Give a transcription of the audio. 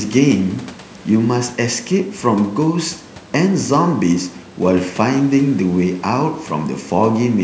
game you must escape from ghosts and zombies while finding the way out from the foggy